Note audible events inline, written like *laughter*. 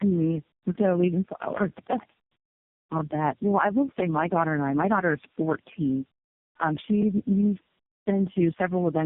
gooey, doughy, and flour. *laughs* I'll bet. Well, I will say my daughter and I, my daughter is 14. Um, she's been to several events